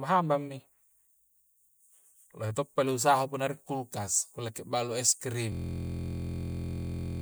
hambang-hambangmi lohe to' pole usaha punna re' kulkas kulleki balu' eskrim